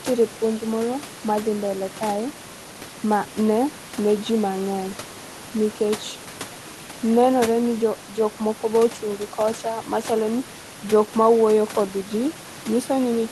nitie puonj koro madhi mbele kae ma ne ne jii mang'eny. Nikech nenore ni jo jok moko bochung' gi kocha machalo jok mawuoyo kod jii. Nyiso ni